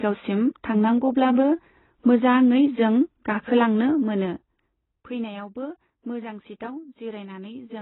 बङाइगावसिम थांनांगौब्लाबो मोजाङै जों गाखोलांनो मोनो। फैनायावबो मोजां सिटआव जिरायनानै जों